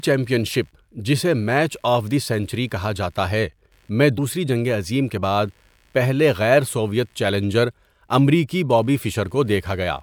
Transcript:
Champion شپ، جسے match of the century کہا جاتا ہے، میں دوسری جنگ عظیم کے بعد پہلے غیر سوویت چیلنجر امریکی بوبی فشر کو دیکھا گیا۔